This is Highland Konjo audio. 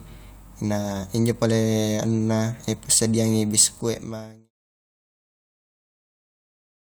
nah injo pale anunna passadiangi biskuit mange, iya injo punna la siurang